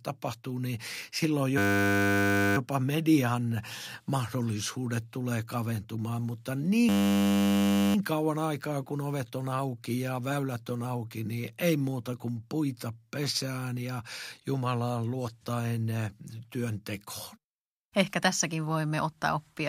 tapahtuu, niin silloin jopa median mahdollisuudet tulee kaventumaan, mutta niin kauan kauan aikaa, kun ovet on auki ja väylät on auki, niin ei muuta kuin puita pesään ja Jumalaan luottaen eh, työntekoon. Ehkä tässäkin voimme ottaa oppia